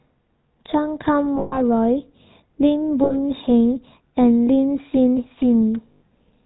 Chan Kum Roy Lim Boon Heng and Lin Hsin Hsin